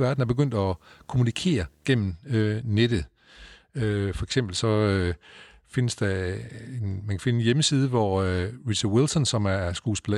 verden er begyndt at kommunikere gennem øh, nettet. Øh, for eksempel så øh, findes der en, man kan finde en hjemmeside, hvor øh, Richard Wilson, som er skuespillerinde